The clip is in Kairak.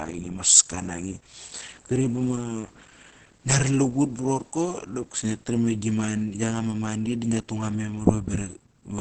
ama saska nange. Qri bama, nga rat lagut ba roqorko, di qopkias nga taram i gi money, yanga ma money di nga tunga memar va berak, va